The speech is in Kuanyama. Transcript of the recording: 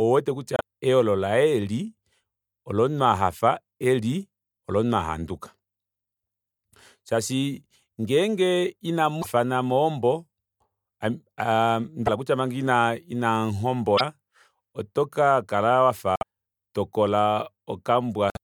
ouwete kutya eyolo laye eli olomunhu ahafa eli olomunhu ahanduka shashi ngenge inamwiilongofana mohombo ndahala kutya manga inamuhombola otokakala wafa tokola okambwa